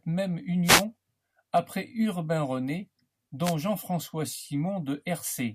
même union, après Urbain-René, dont Jean-François-Simon de Hercé.